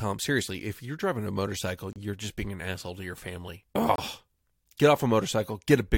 Seriously, if you're driving a motorcycle, you're just being an asshole to your family. Ugh. Get off a motorcycle, get a big